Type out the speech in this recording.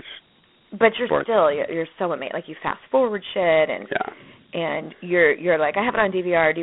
watch. But you're sports. still you're, you're so amazing. Like you fast forward shit and yeah and you're you're like, I have it on DVR. Do